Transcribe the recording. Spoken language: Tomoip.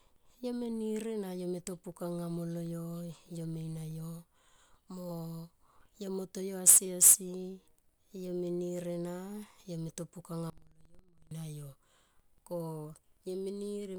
yo menir ena yo meto pukanga molol yo yo me inhayo mo yo mo toyo asiasi yomenirena yome to pukanga molol yo mo inhayo ko yome nir